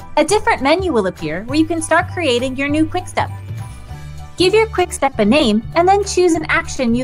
A different menu will appear where you can start creating your new Quick Step. Give your Quick Step a name and then choose an action you'd